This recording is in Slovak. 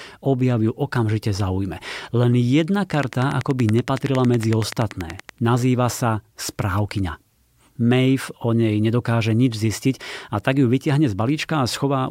objav ju okamžite zaujme. Len jedna karta akoby nepatrila medzi ostatné. Nazýva sa správkyňa. Maeve o nej nedokáže nič zistiť a tak ju vytiahne z balíčka a schová